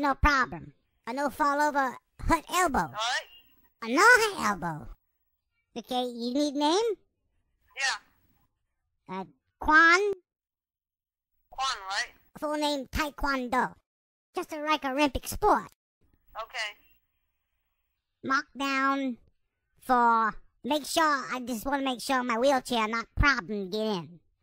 no problem. I no fall over hurt elbow. What? A no elbow. Okay, you need name? Yeah. Uh, Kwan. Kwan, right? Full name Taekwondo. Just a, like Olympic sport. Okay. down for make sure I just want to make sure my wheelchair not problem get in.